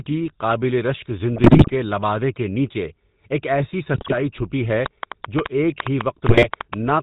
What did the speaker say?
کی قابل رشک زندگی کے لبادے کے نیچے ایک ایسی سچائی چھپی ہے جو ایک ہی وقت میں